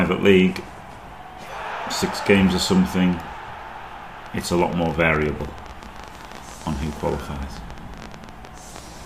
league, six games or something, it's a lot more variable on who qualifies.